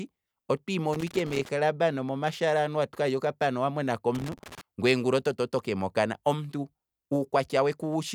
otwiimono ike mee club nomo mashalaanuwa tukalye okapana, opuwo owa monako omuntu ngwee ngulaototi otoke mookana, omuntu uukwatya we kuwu tshi,